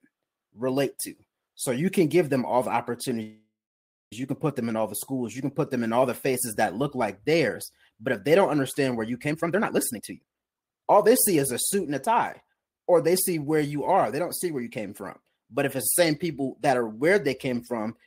relate to so you can give them all the opportunities. You can put them in all the schools. You can put them in all the faces that look like theirs. But if they don't understand where you came from, they're not listening to you. All they see is a suit and a tie, or they see where you are. They don't see where you came from. But if it's the same people that are where they came from